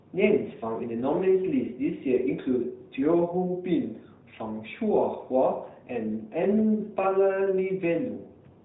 Names found in The nominees' list This Year include Teo Ho Pin fan Shao Hua and N Palanivelu